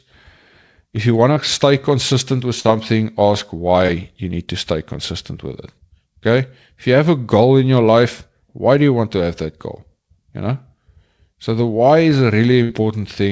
if you want to stay consistent with something, ask why you need to stay consistent with it. Okay? If you have a goal in your life, why do you want to have that goal? You know? So the why is a really important thing